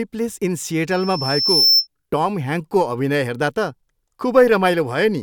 Sleepless in Seattle मा भएको Tom ह्याङ्कको अभिनय हेर्दा त खुबै रमाइलो भयो नि।